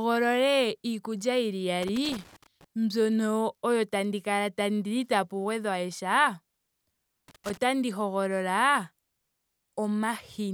hogolole iikulya yili iyali mbyoka tandi kala tandi li itaapa gwedhwa sha. otandi hogolola omahini.